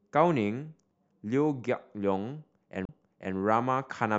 Gao Ning Liew Geok Leong and Rama